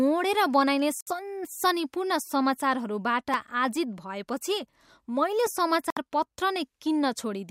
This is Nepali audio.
मोडेर बनाइने सनसनीपूर्ण समाचारहरूबाट आजित भएपछि मैले समाचारपत्र नै किन्न छोडिदिएँ।